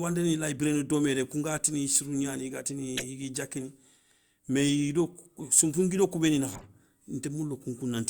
wandéni lay biréné domé dé. kounga tini i sirou gnani, i ga tini i gui diakini mais i do sounpou ngui do kou béni nakha inta moula kounkou na